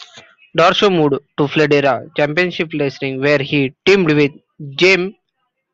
Darsow moved on to Florida Championship Wrestling where he teamed with Jim